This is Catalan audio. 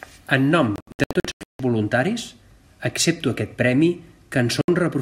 En nom de tots aquests voluntaris accepto aquest premi que ens honra